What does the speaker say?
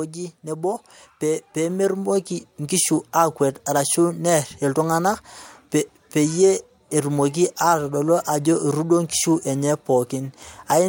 teweji nebo, pee metumoki nkishu akwet orashua aar ltunganak ,peyie etumoki aitodolu ajo etuudo nkishu enye pookin. ayieu